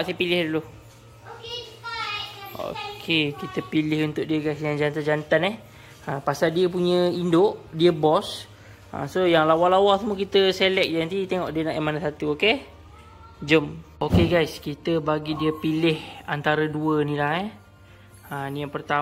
saya pilih dulu. Okey, Okey, kita pilih untuk dia guys yang jantan-jantan eh. Ha, pasal dia punya induk, dia bos. Ha, so yang lawa-lawa semua kita select je nanti tengok dia nak yang mana satu, okey? Jom. Okey guys, kita bagi dia pilih antara dua ni lah eh. Ha, ni yang